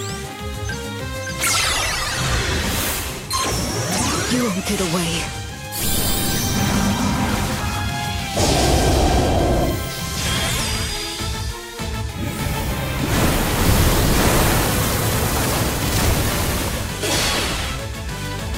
Wimped away.